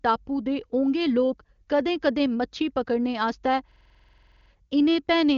टापू दे ओंगे लोक कदें कदें मच्छी पकड़ने आस्तै इ'नें भैनें